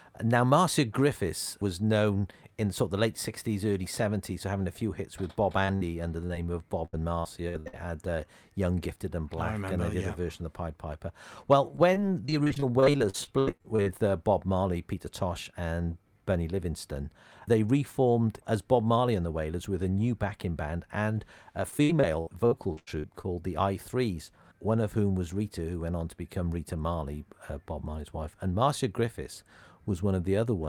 Now, Marcia Griffiths was known in sort of the late 60s, early 70s, so having a few hits with Bob Andy under the name of Bob and Marcia. They had uh, Young, Gifted, and Black, remember, and they did yeah. a version of the Pied Piper. Well, when the original Wailers split with uh, Bob Marley, Peter Tosh, and Bunny Livingston, they reformed as Bob Marley and the Wailers with a new backing band and a female vocal troupe called the I-Threes one of whom was Rita, who went on to become Rita Marley, uh, Bob Marley's wife, and Marcia Griffiths was one of the other